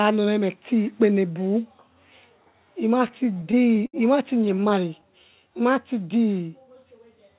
nor remostiky enebu imati de imati niemuro matidi